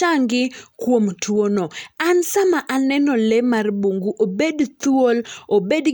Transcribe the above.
ichangi kuom two no. An sama aneno le mar bungu, obed thuol, obed